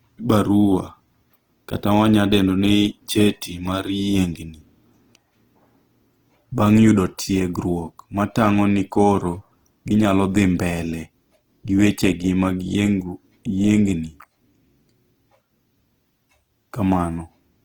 barua kata wanyadendo ni cheti mar yiengni. Bang' yudo tiegruok matang'o ni koro ginyalo dhi mbele gi weche gi mag yiengruok yiengni. Kamano.